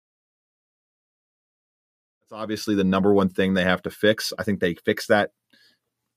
and making it really easy to do so. So I think that's obviously the number one thing they have to fix. I think they fixed that